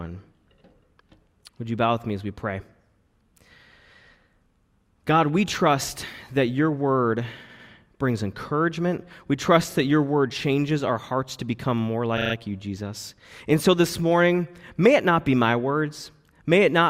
Would you bow with me as we pray? God, we trust that your word brings encouragement. We trust that your word changes our hearts to become more like you, Jesus. And so this morning, may it not be my words, may it not